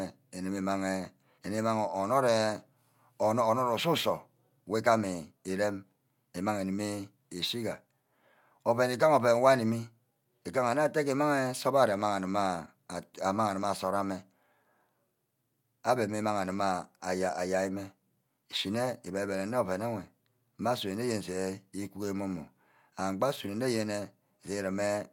uh umag anord enh anord usu-sor wor igameh irem imag inemi ishigha. oven ígha oven wor aremi. ígaha nne îmag sup arear amang dume. amang asara mme abbe mme ígamang ayai mme ishiner ibe-bere nne oven wor mma asunnor nne je ígwe mu-mu and gba asunor nne yene sureme